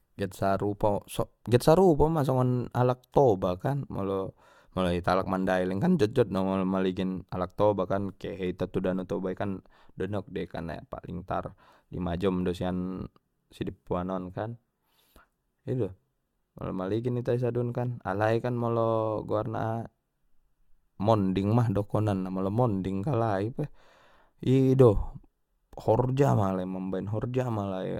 Get sarupo so get sarupo ma songon alak tobakan molo ita alak mandailing kan jotjot maligin alak toba kan kehe ita tu danau tobai kan donok dei kan paling tar lima jom do sian sidippuan on kan ido molo maligin ita i sadun kan alai kan molo goarna aha monding ma dokonan na molo monding kalai pe i do horja ma alai mambaen horja ma alai